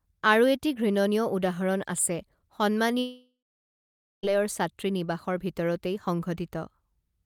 আৰু এটি ঘৃণনীয় উদাহৰণ আছে সন্মানীয় বিশ্ববিদ্যালয়ৰ ছাত্ৰী নিৱাসৰ ভিতৰতেই সংঘটিত